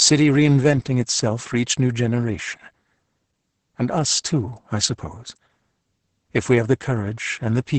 city reinventing itself for each new generation. And us too, I suppose, if we have the courage and the